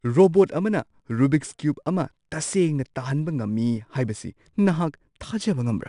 robot ꯑꯃꯅ Rubik's ꯀ꯭ꯌꯨꯕ ꯑꯃ ꯇꯁꯦꯡꯅ ꯇꯥꯍꯟꯕ ꯉꯝꯃꯤ ꯍꯥꯏꯕꯁꯤ ꯅꯍꯥꯛ ꯊꯥꯖꯕ ꯉꯝꯕ꯭ꯔꯥ